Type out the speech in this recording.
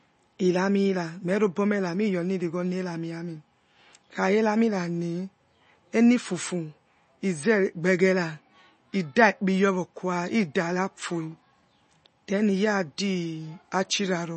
iramira merobomeh rami iyonirigho ramui yameh ikhakherami rane enifufu izegbigera idaikpiyowo kua idarafue then iyadi achiraro